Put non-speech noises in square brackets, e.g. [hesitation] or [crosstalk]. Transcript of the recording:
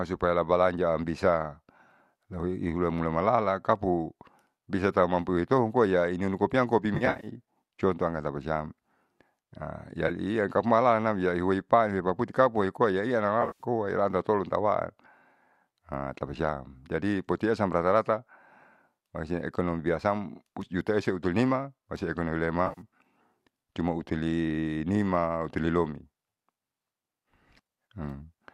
marsupaya la balanja ambisa lahoiuhula mulamalala kapu bisatau mampu itolun koa inunu kopiam kopiniai contoham tapasiam [hesitation] jadi yang kamalalanam paputikapuiyakoa iyaiya nanlalankoa iraan tautolun tauawan hatapasiam. Jadi potiesa am rata rata tapasia ekonomi biasaam juta esa hutulinima masoh ekonomileimam cuma hutulinima hutulilomi.